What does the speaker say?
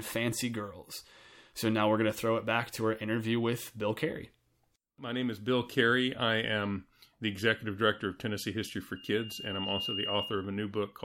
Fancy Girls. So now we're going to throw it back to our interview with Bill Carey. My name is Bill Carey. I am the executive director of Tennessee History for Kids, and I'm also the author of a new book